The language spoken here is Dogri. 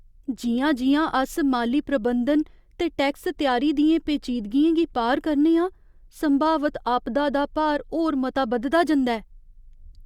जि'यां जि'यां अस माली प्रबंधन ते टैक्स त्यारी दियें पेचीदगियें गी पार करने आं, संभावत आपदा दा भार होर मता बधदा जंदा ऐ।